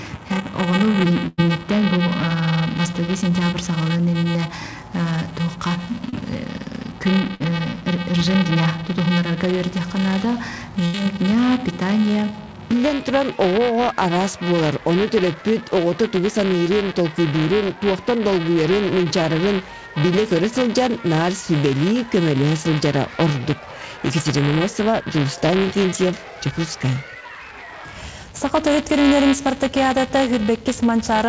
Хәп оғыну бұл бастығы сентябрь сағалын әніне туыққа күн э, режим дня тутухунарарга үйөрдиакканаада режим дня питание Илен тұран Оо арас болар. Оны төрөппүт огото тугу санырын, туақтан туақтан долгуерын, мүнчарырын, билек көрө сылжан нар сүбели көмелі сылжара ордук. Екатерина Мосова, Дулстан Никентьев, Чекускай. Сақат өріткеріңдерің спартакиадата хүрбеккес манчары